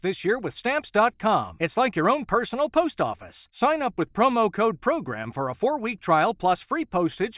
this year with Stamps.com. It's like your own personal post office. Sign up with promo code PROGRAM for a four week trial plus free postage